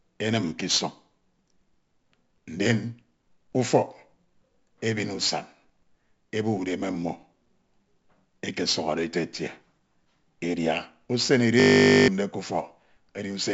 emin ke isọñ, odin ufọk ebin usa ebo udeme mmo ekesukhọde etetie edia, usen edesi etemde ke utọk edi usen